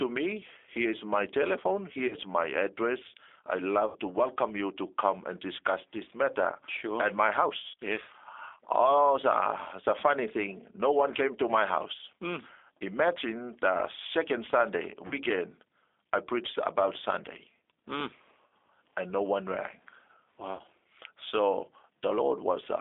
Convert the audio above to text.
to me, here is my telephone, here is my address. I love to welcome you to come and discuss this matter sure. at my house. Yes. Oh, the, a funny thing, no one came to my house. Mm. Imagine the second Sunday, weekend, I preached about Sunday. Mm. And no one rang. Wow. So the Lord was